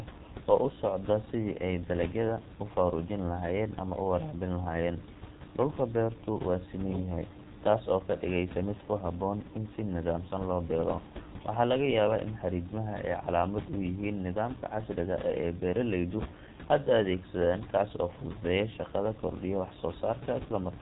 oo u socda sidii ay dalagyada u faaruujin lahaayeen ama u waraabin lahaayeen. Dhulka beertu waa siman yahay, taas oo ka dhigaysa mid ku habboon in si nidaamsan loo beero. Waxaa laga yaabaa in xariijimaha ay calaamad u yihiin nidaamka casriga ah ee beeraleydu hadda adeegsadaan, kaas oo fududeeya shaqada, kordhiya wax soo saarka, isla markaana